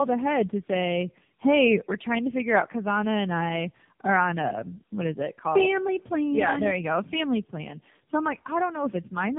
ahead to say, Hey, we're trying to figure out because Anna and I are on a, what is it called? Family plan. Yeah, there you go. Family plan. So I'm like, I don't know if it's my